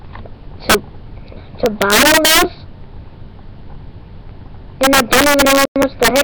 to to buy one of those. You know, don't even know how much the heck